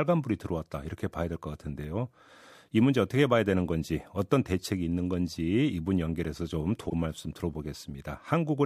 빨간불이 들어왔다 이렇게 봐야 될 것 같은데요. 이 문제 어떻게 봐야 되는 건지 어떤 대책이 있는 건지 이분 연결해서 좀 도움 말씀 들어보겠습니다. 한국은행